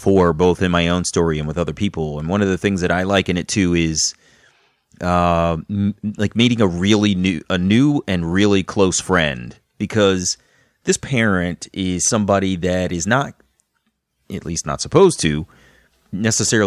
before, both in my own story and with other people. And one of the things that I like in it too is uh, m- like meeting a really new, a new and really close friend because this parent is somebody that is not at least not supposed to, necessarily